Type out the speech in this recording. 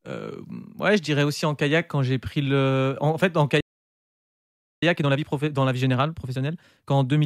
euh, ouais, je dirais aussi en kayak quand j'ai pris le. En fait, en kayak et dans la vie, dans la vie générale, professionnelle, quand en